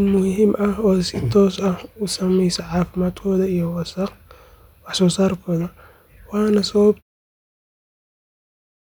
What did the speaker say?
muhiim ah oo si toos ah u saameeya caafimaadkooda iyo waxsoosaarkooda, waana sababta ay lagama maarmaan u tahay